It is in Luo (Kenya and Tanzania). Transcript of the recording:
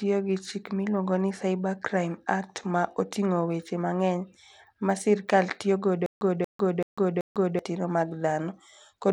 tiyo gi chik miluongo ni Cybercrime Act ma oting'o weche mang'eny ma sirkal tiyo godo ratiro mag dhano kod